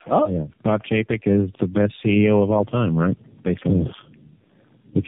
Oh. Yeah. Bob Chapek is the best CEO of all time, right? Based on this. If